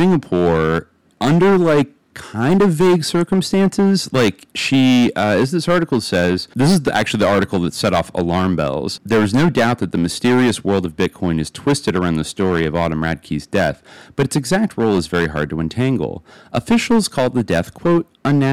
Singapore under like kind of vague circumstances. Like she, uh, as this article says, this is the, actually the article that set off alarm bells. There is no doubt that the mysterious world of Bitcoin is twisted around the story of Autumn Radtke's death, but its exact role is very hard to entangle. Officials called the death, quote,